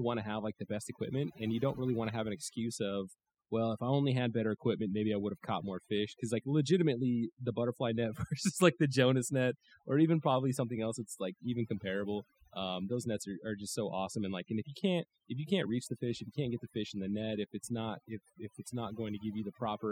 want to have like the best equipment and you don't really want to have an excuse of well if i only had better equipment maybe i would have caught more fish because like legitimately the butterfly net versus like the jonas net or even probably something else that's like even comparable um, those nets are, are just so awesome and like and if you can't if you can't reach the fish if you can't get the fish in the net if it's not if if it's not going to give you the proper